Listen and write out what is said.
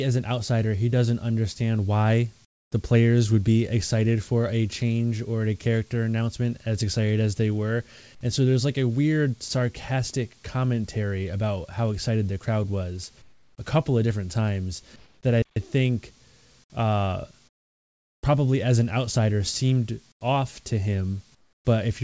as an outsider he doesn't understand why the players would be excited for a change or a character announcement as excited as they were. And so there's like a weird sarcastic commentary about how excited the crowd was a couple of different times that I think uh, probably as an outsider seemed off to him. But if